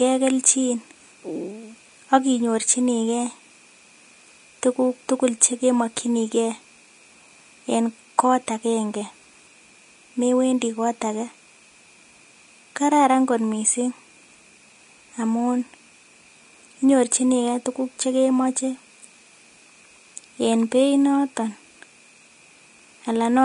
kelchin ak inyorchigee tuguk tugul chekimokyingee en kot agenge mewendii kot age. kararan kot missing amun inyorchigee tuguk chekemoche en beit noton anan